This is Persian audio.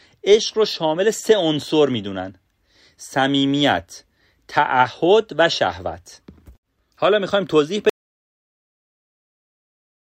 عشق رو شامل سه عنصر میدونن صمیمیت تعهد و شهوت حالا میخوایم توضیح